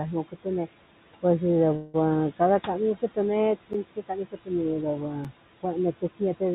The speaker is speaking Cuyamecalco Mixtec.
kai ñu kɨtɨ́ ne puesi dɨvɨ kādá kaꞌni u kɨtɨ ne tini skéé kaꞌani kítɨ ni dɨvɨ kueꞌnte tɨ tí ña te